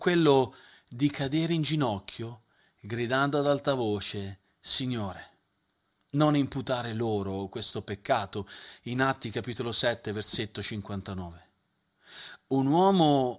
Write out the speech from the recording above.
quello di cadere in ginocchio, gridando ad alta voce, Signore, non imputare loro questo peccato, in Atti capitolo 7, versetto 59. Un uomo